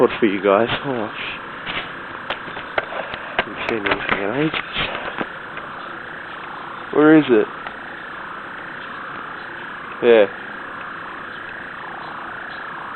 for you guys. Oh, haven't seen anything in ages. Where is it? Yeah.